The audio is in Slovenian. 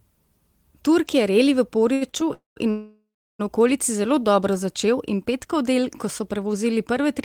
Turk je reli v Poreču in okolici zelo dobro začel in petkov del, ko so prevozili prve